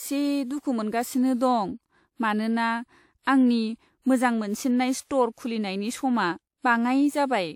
एसे दुखु मोनगासिनो दं मानोना आंनि मोजां मोनसिन्नाय स्ट'र खुलिनायनि समा बाङाइ जाबाय।